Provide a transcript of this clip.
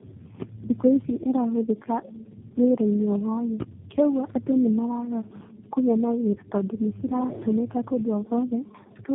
Thikũ ici ĩrahũthĩka wĩra-inĩ o wothe. Kogwo andũ nĩmaraga kũgĩa na wĩra tondũ nĩciratũmĩka kũndũ o gwothe,